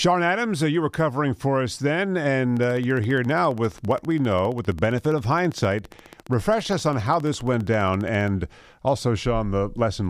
Sean Adams, uh, you were covering for us then, and uh, you're here now with what we know, with the benefit of hindsight. Refresh us on how this went down and also, Sean, the lesson